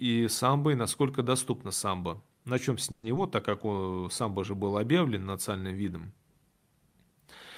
и самбо, и насколько доступно самбо. Начнем с него, так как он, самбо же был объявлен национальным видом.